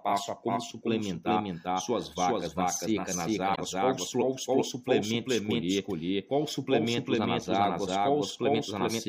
passo a passo como suplementar suas vacas na seca, nas águas, qual, qual suplemento escolher, qual suplemento usar nas águas, qual suplemento usar na